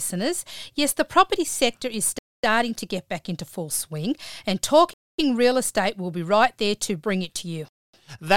listeners. Yes, the property sector is starting to get back into full swing, and Talking Real Estate will be right there to bring it to you. That's